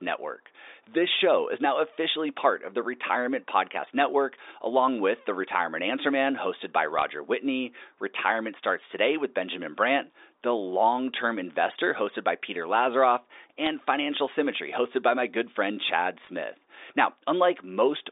Network. This show is now officially part of the Retirement Podcast Network, along with The Retirement Answer Man, hosted by Roger Whitney, Retirement Starts Today with Benjamin Brandt, The Long Term Investor, hosted by Peter Lazaroff, and Financial Symmetry, hosted by my good friend Chad Smith. Now, unlike most